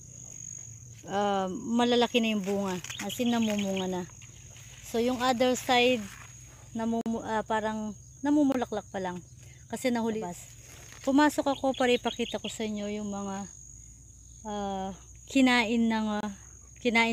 Uh, malalaki na yung bunga. As in namumunga na. So yung other side, namumu uh, parang namumulaklak pa lang. Kasi nahuli. Labas pumasok ako para ipakita ko sa inyo yung mga uh, kinain ng uh, kinain